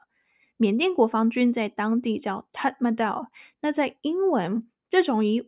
缅甸国防军在当地叫 Tatmadaw，那在英文。这种以